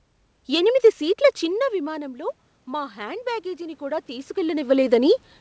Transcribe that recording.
ఎనిమిది సీట్ల చిన్న విమానంలో మా హ్యాండ్ బ్యాగేజీని కూడా తీసుకెళ్లనివ్వలేదని